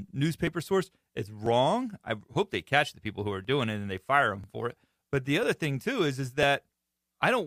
newspaper source. It's wrong. I hope they catch the people who are doing it and they fire them for it. But the other thing too is is that I don't